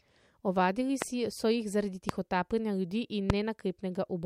Ovadili so jih zaradi tihotapljenja ljudi in nenaklepnega